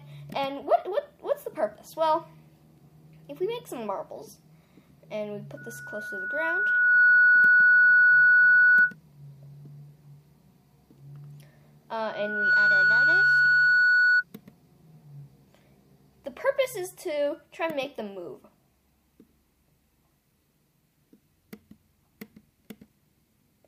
And what what what's the purpose? Well, if we make some marbles and we put this close to the ground, uh, and we add our marbles, the purpose is to try and make them move.